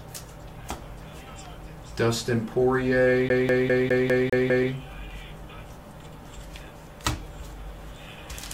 Dustin Poirier.